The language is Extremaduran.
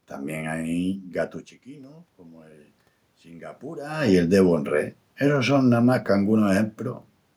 Tamién ain gatus chiquinus comu'l Singapura i el Devon Rex. Essus son namás qu'angunus exemprus,